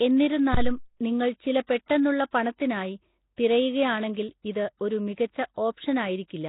എന്നിരുന്നാലും, നിങ്ങൾ ചില പെട്ടെന്നുള്ള പണത്തിനായി തിരയുകയാണെങ്കിൽ ഇത് ഒരു മികച്ച ഓപ്ഷനായിരിക്കില്ല.